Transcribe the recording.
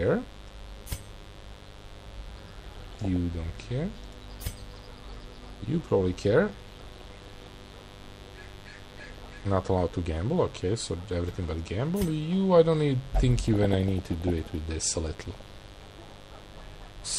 care. You don't care. You probably care. Not allowed to gamble, okay, so everything but gamble. You, I don't need, think even I need to do it with this a little.